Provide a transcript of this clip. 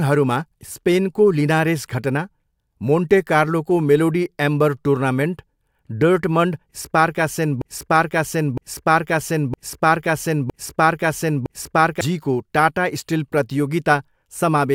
स्पेनको Linares घटना, Monte कार्लोको melody amber tournament, Dortmund Sparkassen जीको टाटा स्टिल प्रतियोगिता समावेश